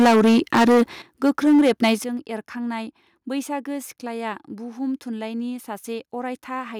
सानबोलारि आरो गोख्रों रेबनायजों एरखांनाय बैसागी सिख्ला या बुहुम थुनलाइनि सासे अरायथा